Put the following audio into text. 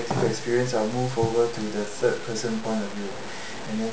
experience I will move over to the third person point of view and then